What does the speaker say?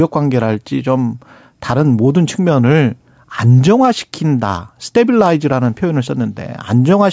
관계랄지 좀 다른 모든 측면을 안정화시킨다. 스테빌라이즈라는 표현을 썼는데